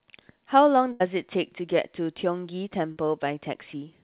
how long does it take to get to Tiong Ghee Temple by taxi